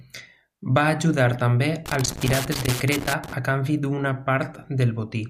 Va ajudar també als pirates de Creta a canvi d'una part del botí.